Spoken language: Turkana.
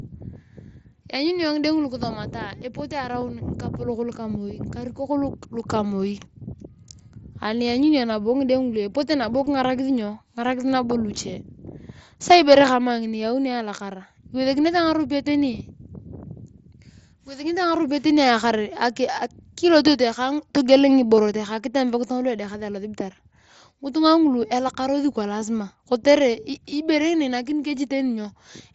anikisomata ngide ngulu epote taraut ngikapolok lukamoingide ngulu epote moi nabo kingarakis luche sasa ibere kama ngini eyauni alakara iwesekinete ngaropiyae tani togiala ngibono ketembekinea ngitunga lu edukasi alosibitar ngitunga ngulu elakarasi kwalasi kotere ibere ngini einakini keche